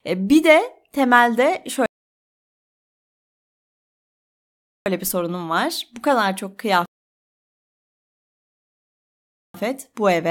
E, bir de temelde şöyle bir sorunum var. Bu kadar çok kıyafet bu